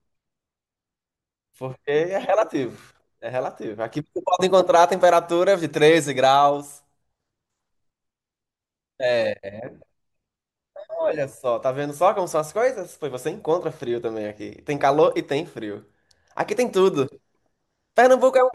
Porque é relativo. É relativo. Aqui você pode encontrar temperaturas de 13 graus. É, olha só, tá vendo só como são as coisas? Pois você encontra frio também aqui. Tem calor e tem frio. Aqui tem tudo. Pernambuco é um